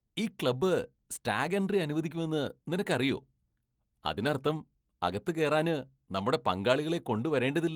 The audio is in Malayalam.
ഈ ക്ലബ് സ്റ്റാഗ് എൻട്രി അനുവദിക്കുമെന്ന് നിനക്കറിയോ? അതിനർത്ഥം അകത്തുകേറാന് നമ്മുടെ പങ്കാളികളെ കൊണ്ടുവരേണ്ടതില്ല